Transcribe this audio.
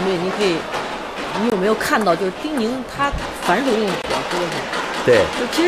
队，你可以，你有没有看到，就是丁宁他反手用的比较多？对，就其